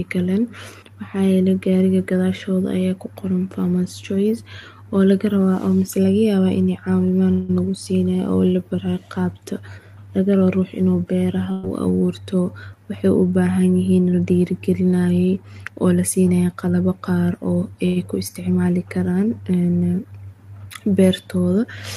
galeen gari gadashod aya kugoran farmers choice oo lagarawa mise lagayaba inay cawimad lagusinayo lagarawo ruux inu beraha uu aburto wuxu ubahanyahay ladiri galiyo oo lasinayo qalabo gaar oo ay kuisticmalikaraan een bertoda,